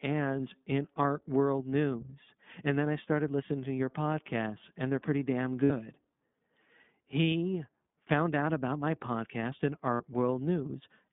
ads in Art World News. And then I started listening to your podcasts, and they're pretty damn good. He found out about my podcast in Art World News,